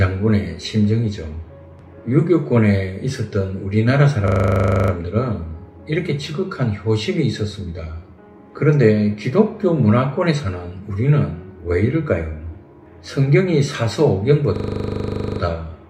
장군의 심정이죠. 유교권에 있었던 우리나라 사람들은 이렇게 지극한 효심이 있었습니다. 그런데 기독교 문화권에 서는 우리는 왜 이럴까요? 성경이 사서 오경보다